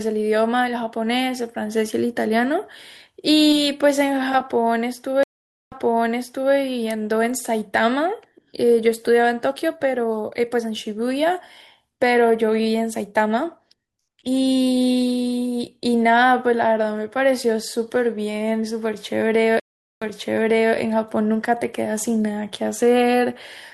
el idioma, el japonés, el francés y el italiano. Y pues en Japón estuve viviendo en Saitama. Eh, yo estudiaba en Tokio, pero eh, pues en Shibuya, pero yo viví en Saitama. Y, y nada, pues la verdad me pareció súper bien, súper chévere. En Japón nunca te quedas sin nada que hacer.